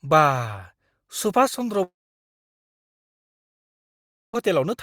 बा! सुभाष चन्द्र हटेलावनो